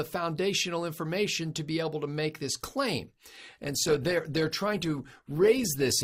foundational information to be able to make this claim. And so they're, they're trying to raise this